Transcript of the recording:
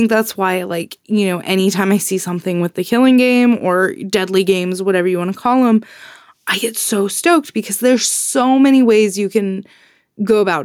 think that's why, like, you know, anytime I see something with the killing game or deadly games, whatever you want to call them, I get so stoked because there's so many ways you can go about